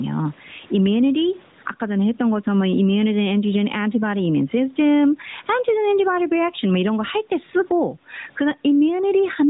immunity 아까 전에 했던 것처럼 immunogen, antigen, antibody, immune system, antigen, antibody reaction 뭐 이런 거 할 때 쓰고 그다음 immunity 하면